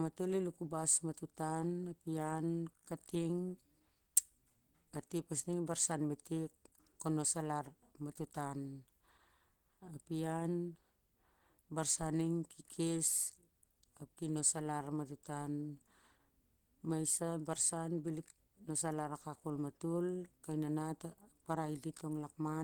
matol i likabas ma toh tan ap i ian kating atay pas ning ep barsau metek kon nos alar matoh tan ap ian barsan ning ki kes ap nos alar matoh tan ma i sa ep barsan bel i nos alar akak kol matol, kai nanat a parai dit tong lakman